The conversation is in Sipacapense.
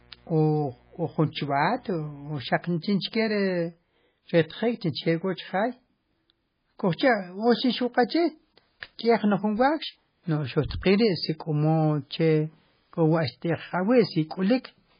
Oo ju chib'at o shaq chinkeri xriqtik chinke k'ochiaj kojcha wu sixuq qaqche xtiqk'iyej ni jun wax nu' xuqtqil ri si komo mu che wa'xt'e q'ab'wi si kolik